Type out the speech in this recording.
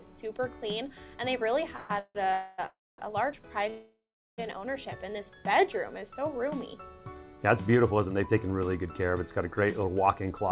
super clean and they've really had a, a large pride in ownership and this bedroom is so roomy. Yeah, it's beautiful, isn't it? They've taken really good care of it. It's got a great little walk-in